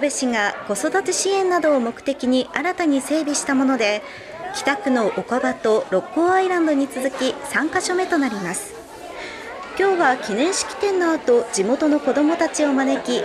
戸市が子育て支援などを目的に新たに整備したもので北区の岡場と六甲アイランドに続き3カ所目となります今日は記念式典の後地元の子どもたちを招き